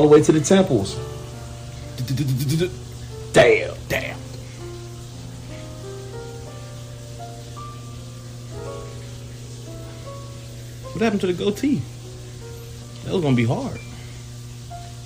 the way to the temples. Damn. Damn. What happened to the goatee? That was gonna be hard.